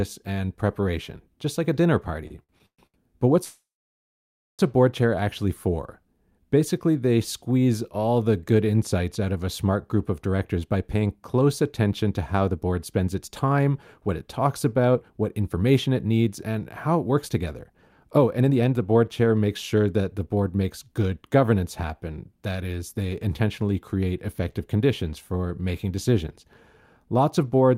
and preparation, just like a dinner party. But what's a board chair actually for? Basically, they squeeze all the good insights out of a smart group of directors by paying close attention to how the board spends its time, what it talks about, what information it needs, and how it works together. Oh, and in the end, the board chair makes sure that the board makes good governance happen. That is, they intentionally create effective conditions for making decisions. Lots of boards